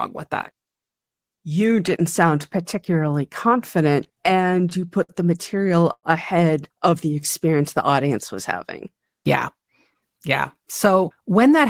wrong with that? You didn't sound particularly confident and you put the material ahead of the experience the audience was having. Yeah. Yeah. So when that